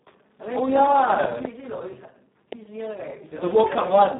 I went to this this is the only coun~ this year right is the only year that